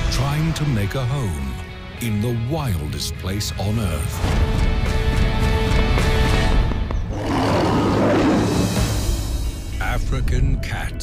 trying to make a home in the wildest place on Earth. African cats.